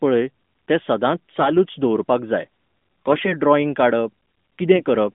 पळय, ते सदांच चालूच दवरपाक जाय. कशें ड्रॉईंग काडप? कितें करप?